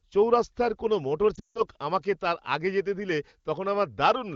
চৌরাস্তায় কোনো মোটর চালক আমাকে তার আগে যেতে দিলে তখন আমার দারুণ